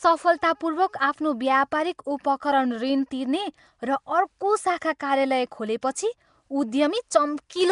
सफलतापूर्वक आफ्नो व्यापारिक उपकरण ऋण तिर्ने र अर्को शाखा कार्यालय खोलेपछि उद्यमी चम्किलो